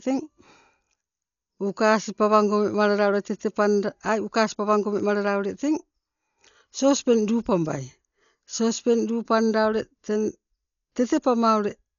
teng ukawas pawango memalala tetepanda ai ukawas pawango memalala ule teng sospeng lupabai, sospeng lupanda ule teng tetepama ule